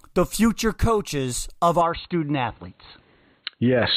the future coaches of our student athletes? Yes.